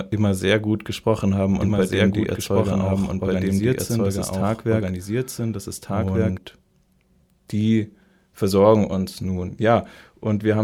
immer sehr gut gesprochen haben und bei dem die Erzeuger auch organisiert sind. Das ist Tagwerk und die versorgen uns nun. Ja, und wir haben